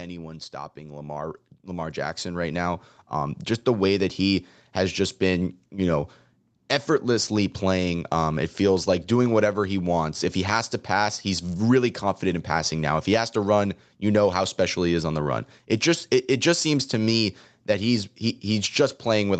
anyone stopping Lamar Lamar Jackson right now. Um, just the way that he has just been, you know, effortlessly playing. Um, it feels like doing whatever he wants. If he has to pass, he's really confident in passing now. If he has to run, you know how special he is on the run. It just it, it just seems to me that he's he, he's just playing with